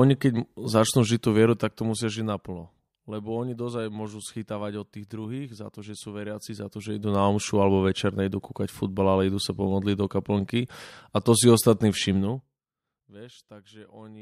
oni keď začnú žiť tú vieru, tak to musia žiť naplno. Lebo oni dozaj môžu schytávať od tých druhých za to, že sú veriaci, za to, že idú na omšu alebo večer nejdú kúkať futbal, ale idú sa pomodliť do kaplnky. A to si ostatní všimnú. Vieš, takže oni